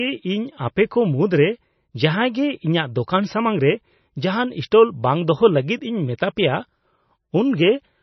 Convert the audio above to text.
ᱜᱮ ᱤᱧ ᱟᱯᱮᱠᱚ ᱢᱩᱫᱨᱮ ᱡᱟᱦᱟᱸᱭᱜᱮ ᱤᱧᱟᱹᱜ ᱫᱳᱠᱟᱱ ᱥᱟᱢᱟᱝ ᱨᱮ ᱡᱟᱦᱟᱱ ᱥᱴᱚᱞ ᱵᱟᱝ ᱫᱚᱦᱚ ᱞᱟᱹᱜᱤᱫ ᱤᱧ ᱢᱮᱛᱟ ᱯᱮᱭᱟ ,ᱩᱱᱜᱮ